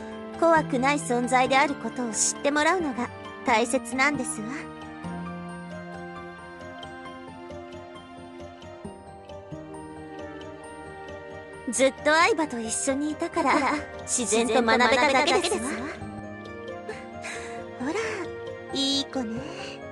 怖くない存在であることを知ってもらうのが大切なんですわずっと相葉と一緒にいたから自然と学べただけですわ。子ね